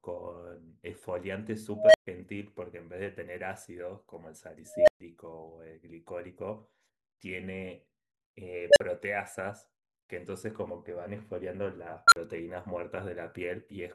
con exfoliante súper gentil porque en vez de tener ácidos como el salicílico o el glicólico, tiene eh, proteasas, que entonces como que van exfoliando las proteínas muertas de la piel y es